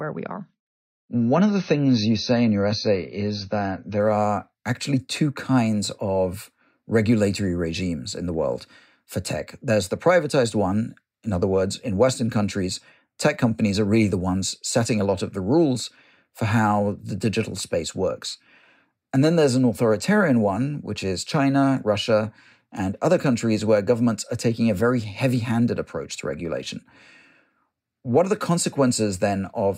where we are. One of the things you say in your essay is that there are actually two kinds of regulatory regimes in the world for tech. There's the privatized one, in other words, in Western countries, tech companies are really the ones setting a lot of the rules for how the digital space works. And then there's an authoritarian one, which is China, Russia, and other countries where governments are taking a very heavy handed approach to regulation what are the consequences then of